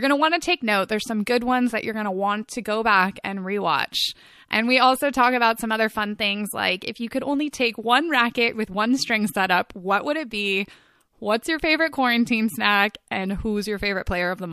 going to want to take note. There's some good ones that you're going to want to go back and rewatch. And we also talk about some other fun things like if you could only take one racket with one string setup, what would it be? What's your favorite quarantine snack? And who's your favorite player of the